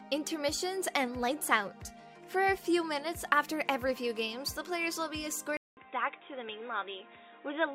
Intermissions and lights out. For a few minutes after every few games, the players will be escorted back to the main lobby, where the